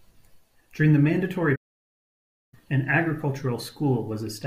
During the Mandatory an agricultural school was